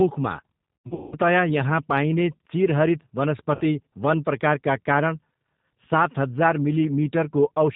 मुख्यतया यहाँ पाइने चिरहरित वनस्पति वन प्रकारका कारण सात हजार मिलिमिटरको